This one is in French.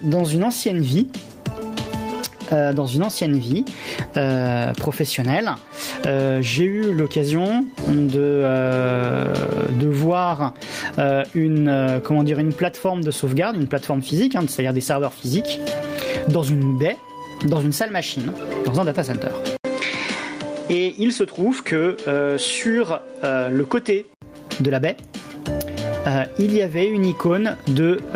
dans une ancienne vie, euh, dans une ancienne vie euh, professionnelle, euh, j'ai eu l'occasion de, voir une, comment dire, une plateforme de sauvegarde, une plateforme physique, hein, c'est-à-dire des serveurs physiques, dans une baie, dans une salle machine, dans un data center. Et il se trouve que sur le côté de la baie, il y avait une icône de